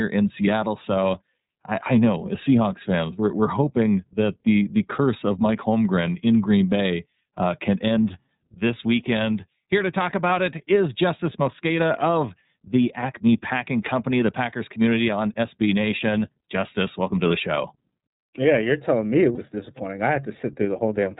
in Seattle. So I, I know as Seahawks fans, we're, we're hoping that the the curse of Mike Holmgren in Green Bay uh, can end this weekend. Here to talk about it is Justis Mosqueda of the Acme Packing Company, the Packers community on SB Nation. Justis, welcome to the show. Yeah, you're telling me it was disappointing. I had to sit through the whole damn